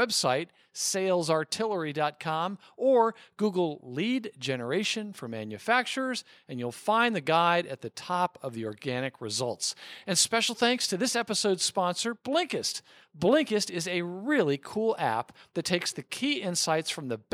website, salesartillery.com, or Google lead generation for manufacturers, and you'll find the guide at the top of the organic results. And special thanks to this episode's sponsor, Blinkist. Blinkist is a really cool app that takes the key insights from the